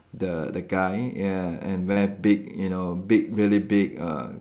the the guy ya and wear big you know big really big uh